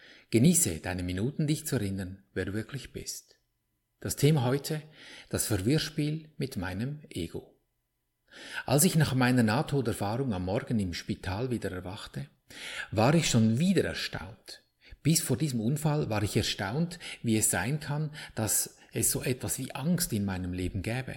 Genieße deine Minuten, dich zu erinnern, wer du wirklich bist. Das Thema heute, das Verwirrspiel mit meinem Ego. Als ich nach meiner Nahtoderfahrung am Morgen im Spital wieder erwachte, war ich schon wieder erstaunt. Bis vor diesem Unfall war ich erstaunt, wie es sein kann, dass es so etwas wie Angst in meinem Leben gäbe.